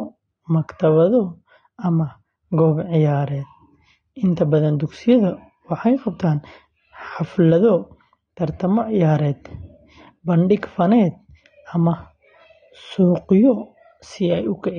maktabado, ama goob ciyaareed. Inta badan dugsiyada waxay qabtaan xaflado, tartamo ciyaareed, bandhig faneed, ama suuqyo si ay u